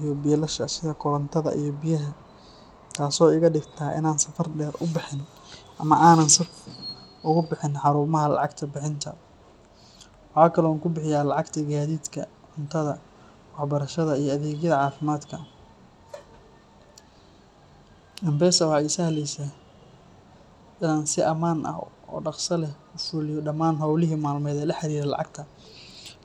biilasha sida korontada iyo biyaha, taas oo iga dhigta in aanan safar dheer u bixin ama aanan saf ugu bixin xarumaha lacag bixinta. Waxaa kale oo aan ku bixiyaa lacagta gaadiidka, cuntada, waxbarashada, iyo adeegyada caafimaadka. M-pesa waxay ii sahlaysaa in aan si ammaan ah oo dhakhso leh ku fuliyo dhammaan howlihii maalmeed ee la xiriira lacagta.